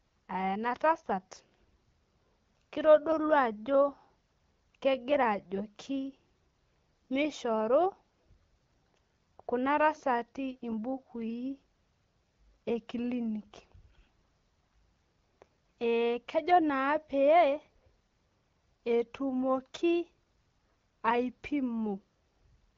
aa ena tasat kitodolu ajo kegira ajoki mishori kuna tasati ibukui ekilinik, ee kejo naa pee etumoki aipimo